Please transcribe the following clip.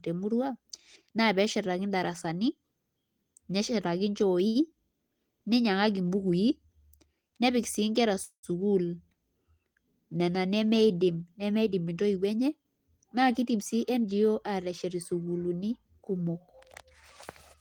temurua naa pee eshetaki indarasani neshetaki nchooi ninyiang'aki mbukui nepiki sii nkera sukuul nena nemeidim ntoiwuo enye naa kiidim sii NGO's aateshet ndarasani kumok.